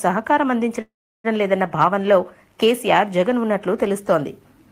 సహకారం అందించడం లేదన్న భావనలో కేసీఆర్ జగన్ ఉన్నట్లు తెలుస్తోంది